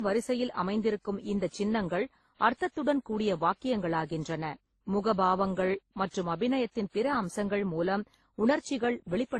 வரிசையில் அமைந்திருக்கும் இந்த சின்னங்கள் அர்த்தத்துடன் கூடிய வாக்கியங்களாகின்றன, முகபாவங்கள் மற்றும் அபிநயத்தின் பிற அம்சங்கள் மூலம் உணர்ச்சிகள்